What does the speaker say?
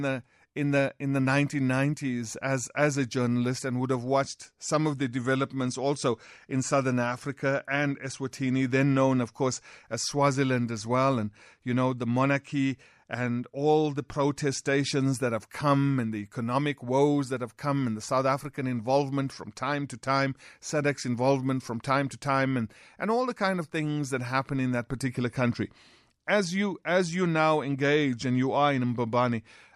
the in the in the 1990s as as a journalist and would have watched some of the developments also in southern Africa and Eswatini then known of course as Swaziland as well and you know the monarchy and all the protestations that have come and the economic woes that have come and the South African involvement from time to time, SADC's involvement from time to time and and all the kind of things that happen in that particular country as you as you now engage and you are in Mbabane